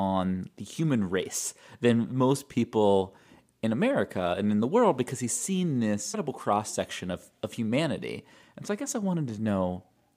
on the human race than most people in America and in the world because he's seen this incredible cross section of, of humanity. And so I guess I wanted to know